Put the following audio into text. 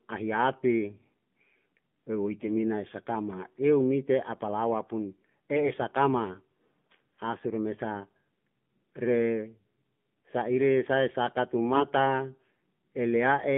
ahiate oeteimina esakama eumite apalawa pun e esakama asuremesa resaire sae saka tumata elea